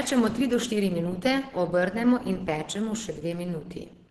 Pečemo tri do štiri minute, obrnemo, in pečemo še dve minuti.